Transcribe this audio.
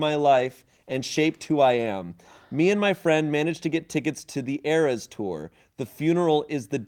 my life and shaped who I am. Me and my friend managed to get tickets to the Eras tour. The funeral is the